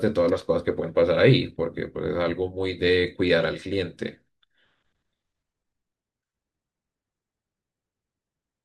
todas las cosas que pueden pasar ahí, porque pues es algo muy de cuidar al cliente.